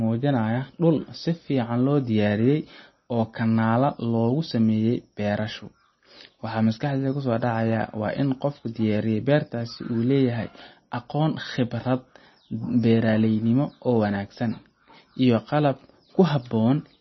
muujinaya dhul si fiican loo diyaariyey oo kanaal loogu sameeyey beerasho, waxa maskaxdayda ku soo dhacaya in qofka diyaariyey beertaas uu leeyahay aqoon iyo khibrad beeraleynimo oo wanaagsan, iyo qalab ku habboon